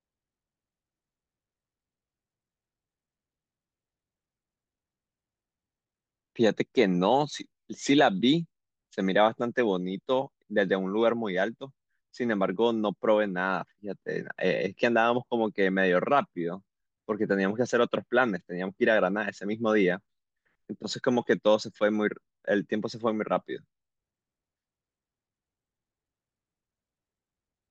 Fíjate que no, sí, sí la vi, se mira bastante bonito desde un lugar muy alto, sin embargo no probé nada, fíjate, Eh, es que andábamos como que medio rápido, porque teníamos que hacer otros planes, teníamos que ir a Granada ese mismo día, entonces como que todo se fue muy, r- el tiempo se fue muy rápido.